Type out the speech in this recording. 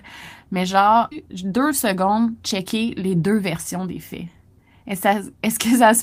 Mais genre, deux secondes checké les deux versions des faits? Est-ce que ça se